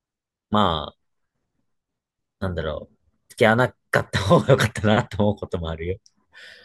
まあ、なんだろう。付き合わなかった方が良かったなと思うこともあるよ。